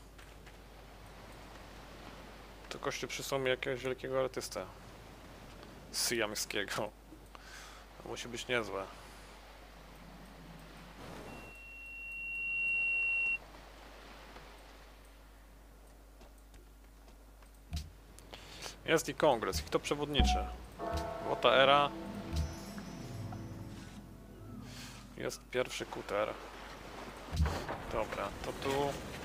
To kości przysłał mi jakiegoś wielkiego artystę. Syjamskiego. To musi być niezłe. Jest i kongres. kto przewodniczy? Wota era. Jest pierwszy kuter. Dobra, to tu...